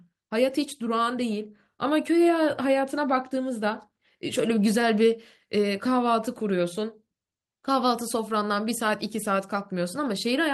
Hayat hiç durağan değil. Ama köy hay- hayatına baktığımızda e, şöyle bir güzel bir e, kahvaltı kuruyorsun. Kahvaltı sofrandan bir saat iki saat kalkmıyorsun ama şehir